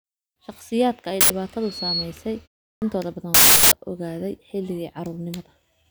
Shakhsiyaadka ay dhibaatadu saameysey intooda badan waxaa la ogaadey xilligii carruurnimada.